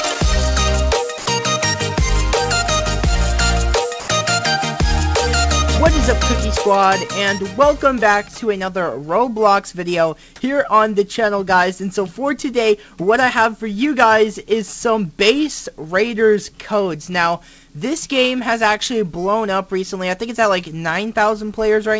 is up Cookie Squad and welcome back to another Roblox video here on the channel guys and so for today what I have for you guys is some base raiders codes. Now this game has actually blown up recently. I think it's at like 9,000 players right